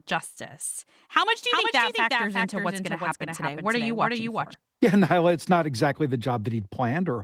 justice. How much do you think that factors into what's going to happen today? What are you watching for? Yeah, Niala, it's not exactly the job that he'd planned or